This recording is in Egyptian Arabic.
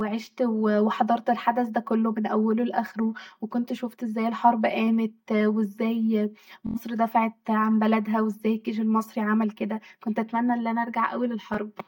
وعيشت وحضرت الحدث ده كله من أوله لاخره وكنت شوفت ازاي الحرب قامت وازاي مصر دافعت عن بلدها وازاي الجيش المصري عمل كدا كنت اتمني أن انا ارجع اول للحرب